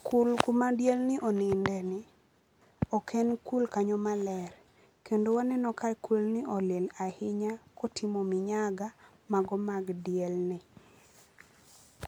Kul kumadiel ni onindeni ok en kul kanyo maler, kendo waneno ka kulni olil ahionya kotimo minyaga mago mag dielni.